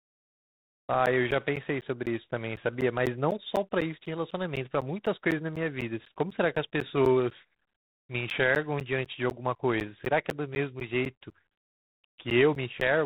Ah, eu já pensei sobre isso também, sabia? Mas não só pra isso de relacionamento, pra muitas coisas na minha vida. Como será que as pessoas me enxergam diante de alguma coisa? Será que é do mesmo jeito que eu me enxergo?